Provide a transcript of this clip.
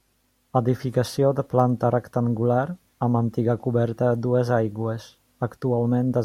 Edificació de planta rectangular amb antiga coberta a dues aigües, actualment